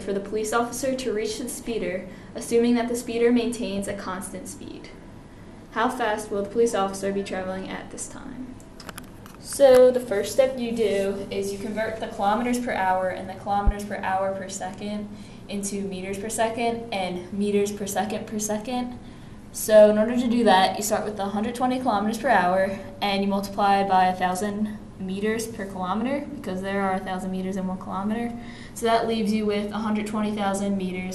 for the police officer to reach the speeder, assuming that the speeder maintains a constant speed? How fast will the police officer be traveling at this time? So the first step you do is you convert the kilometers per hour and the kilometers per hour per second into meters per second and meters per second per second. So in order to do that, you start with the 120 kilometers per hour and you multiply by 1,000 meters per kilometer because there are 1,000 meters in one kilometer. So that leaves you with 120,000 meters